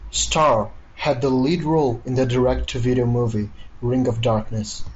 Starr had the lead role in the Direct-To-Video movie, "Ring of Darkness".